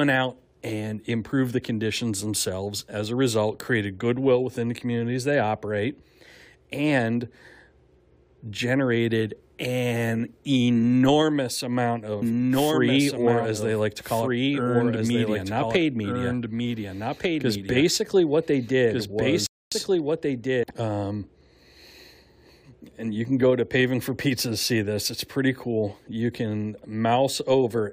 out and improved the conditions themselves. As a result, created goodwill within the communities they operate and generated an enormous amount of free, or as they like to call it, earned media, not paid media because basically what they did was, um, and you can go to Paving for Pizza to see this. It's pretty cool. You can mouse over